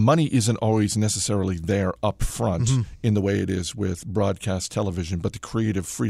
money isn't always necessarily there up front mm-hmm. in the way it is with broadcast television, but the creative freedom,